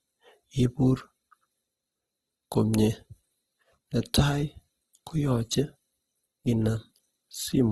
ibur komyee, netai koyoche inaam